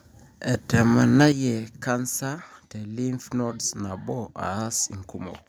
etamanayie canser te lymph nodes nabo ash inkumok.